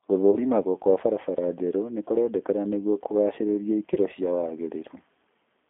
Gũthũrimagwo gwa barabara njerũ nĩ kũrendekana nĩguo kũgacirithia ikiro cia wagĩrĩru